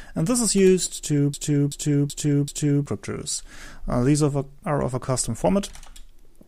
And this is used to descriptors. Uh, these are of, a, are of a custom format.